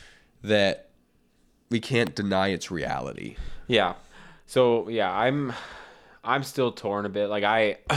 that we can't deny its reality. Yeah. So yeah, I'm I'm still torn a bit. Like I